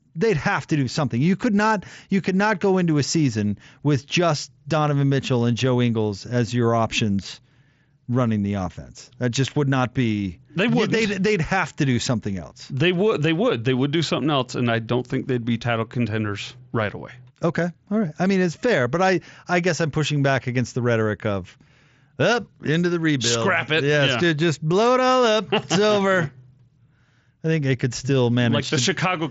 they'd have to do something. You could not you could not go into a season with just Donovan Mitchell and Joe Ingles as your options running the offense. That just would not be they would they'd, they'd have to do something else. They would they would they would do something else and I don't think they'd be title contenders right away. Okay. All right. I mean, it's fair, but I I guess I'm pushing back against the rhetoric of up into the rebuild. Scrap it. Yes, yeah. just blow it all up. It's over. I think they could still manage. Like the to, Chicago